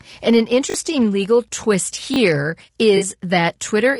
And an interesting legal twist here is that Twitter